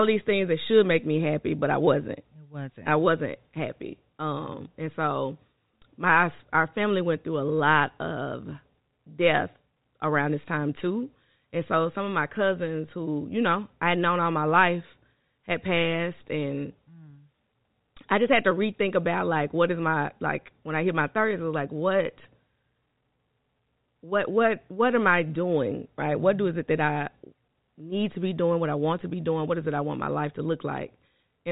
these things that should make me happy, but I wasn't. It wasn't. I wasn't happy. Um, and so my our family went through a lot of death around this time too. And so some of my cousins who, you know, I had known all my life, had passed and mm. I just had to rethink about like what is my like when I hit my thirties, it was like what what what what am I doing? Right? What do is it that I need to be doing, what I want to be doing, what is it I want my life to look like? And